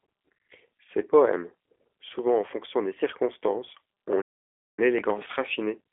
Ses poèmes, souvent en fonction des circonstances, ont l'élégance raffinée et formelle.